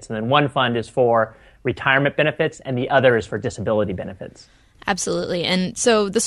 And then one fund is for retirement benefits, and the other is for disability benefits. Absolutely. And so the